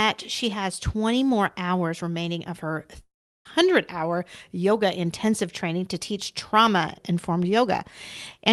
she has 20 more hours remaining of her 300 hour yoga intensive training to teach trauma informed yoga. And